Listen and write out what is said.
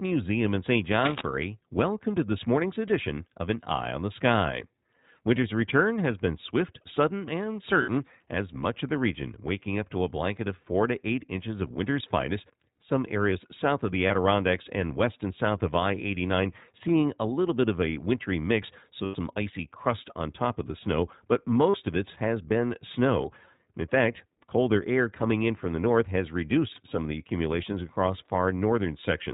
Museum in St. Johnsbury, welcome to this morning's edition of An Eye on the Sky. Winter's return has been swift, sudden, and certain, as much of the region waking up to a blanket of 4 to 8 inches of winter's finest, some areas south of the Adirondacks and west and south of I 89 seeing a little bit of a wintry mix, so some icy crust on top of the snow, but most of it has been snow. In fact, Colder air coming in from the north has reduced some of the accumulations across far northern sections.